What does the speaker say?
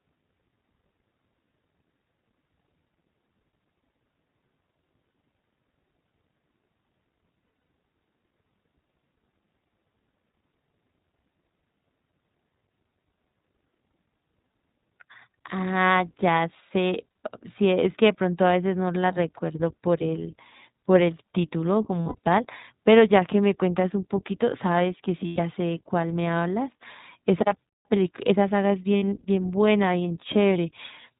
Ah, ya sé. Sí, es que de pronto a veces no la recuerdo por el, por el título como tal, pero ya que me cuentas un poquito, sabes que sí ya sé de cuál me hablas. Esa pelic- esa saga es bien, bien buena, bien chévere.